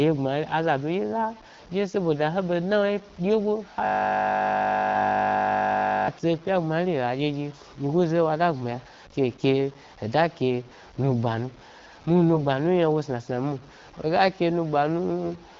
gbnarin azado dyela ɗye sabada he ɓe dna wo ye ɗye gon ha tsi epya gbmari n hega hega dye dye nyigo za nyigo dye wada gbmiya ke he ke- heda ke-nu gbanu, muhni nugbanu wogi yna wo snasna mwo, hega ke nugban